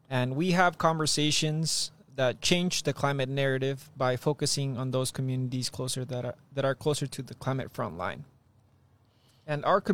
And we have conversations that change the climate narrative by focusing on those communities closer that are, that are closer to the climate front line. And our